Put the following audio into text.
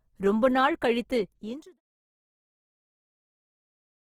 ரொம்ப நாள் கழித்து, இன்று தான் உன் கையால் சாப்பிட கொடுத்து வைத்திருக்கிறது